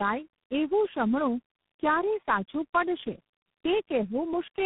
રચાય, એવું શમણું ક્યારે સાચું પડશે, તે કહેવું મુશ્કેલ